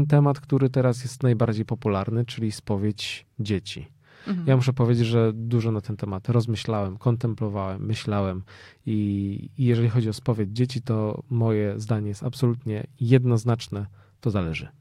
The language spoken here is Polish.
temat, który teraz jest najbardziej popularny, czyli spowiedź dzieci. Mhm. Ja muszę powiedzieć, że dużo na ten temat rozmyślałem, kontemplowałem, myślałem i, i jeżeli chodzi o spowiedź dzieci, to moje zdanie jest absolutnie jednoznaczne, to zależy.